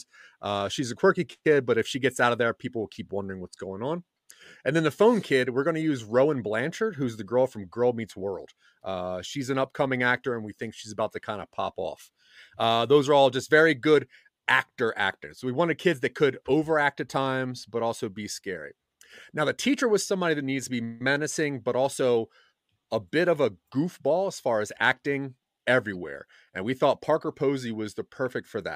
Uh, she's a quirky kid, but if she gets out of there, people will keep wondering what's going on. And then the phone kid, we're going to use Rowan Blanchard, who's the girl from Girl Meets World. Uh, she's an upcoming actor, and we think she's about to kind of pop off. Uh, those are all just very good actor actors. we wanted kids that could overact at times, but also be scary. Now, the teacher was somebody that needs to be menacing, but also a bit of a goofball as far as acting everywhere. And we thought Parker Posey was the perfect for that.